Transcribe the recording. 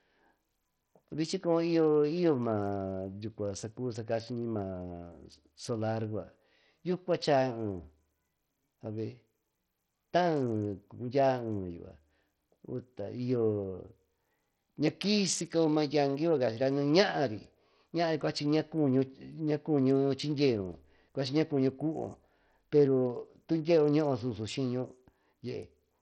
vichy como y yo yyory ñuu solar yucua chaayo ee avi taaee cundya ee y cua ñakisy coyo maa yangui yucua ñari cachira ñaari cueña cuñi chindyeu cuachy ña cuñu kuvopero tuu ñoo susu skiñu